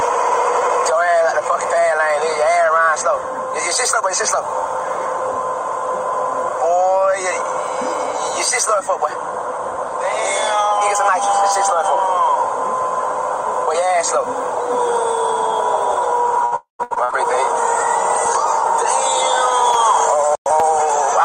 stressful. But yeah, slow. My birthday. Oh, I